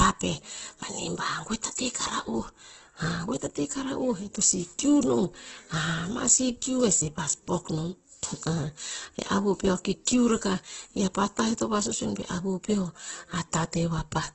peh, manih bah goe tate kara'uh goe tate kara'uh, e tosi kiu nom, masi kiu esimas pok nom. E avu peo a kikiu rakah, i apah tah eoto vasus oin pe avu opeo, atate vapa